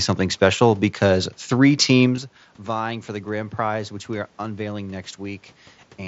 something special because three teams vying for the grand prize, which we are unveiling next week.